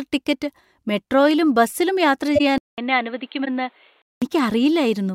Ticket മെട്രോയിലും ബസിലും യാത്ര ചെയ്യാൻ എന്നെ അനുവദിക്കുമെന്ന് എനിക്ക് അറിയില്ലായിരുന്നു.